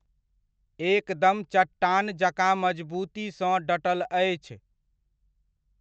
एकदम चट्टान जकाँ मजबूती सँ डटल अछि।